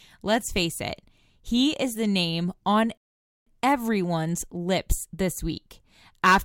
Let's face it, he is the name on everyone's lips this week after